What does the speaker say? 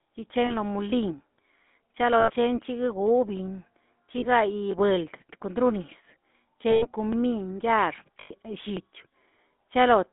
yichen lo molin, chalo chench lgobin chigayi buelt kontronis, chen komin yaax ti- llitchiu chalo